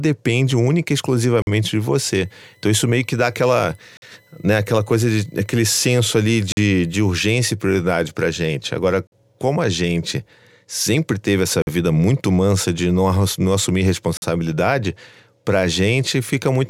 depende única e exclusivamente de você. Então isso meio que dá aquela, né, aquela coisa de aquele senso ali de, de urgência e prioridade pra gente. Agora, como a gente sempre teve essa vida muito mansa de não, não assumir responsabilidade, pra gente fica muito